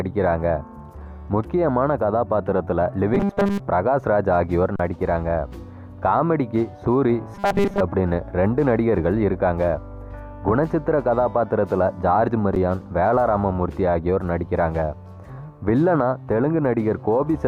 நடிக்கிறாங்க முக்கியமான கதாபாத்திரத்தில் லிவிங்ஸ்டன் பிரகாஷ்ராஜ் ஆகியோர் நடிக்கிறாங்க காமெடிக்கு சூரி சதீஷ் அப்படின்னு ரெண்டு நடிகர்கள் இருக்காங்க குணச்சித்திர கதாபாத்திரத்தில் ஜார்ஜ் மரியான் வேலாராமமூர்த்தி ஆகியோர் நடிக்கிறாங்க வில்லனா தெலுங்கு நடிகர் கோபி